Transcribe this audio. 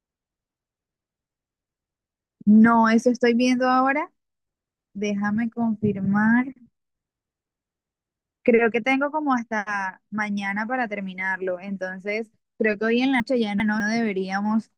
No, eso estoy viendo ahora. Déjame confirmar. Creo que tengo como hasta mañana para terminarlo, entonces creo que hoy en la noche ya no deberíamos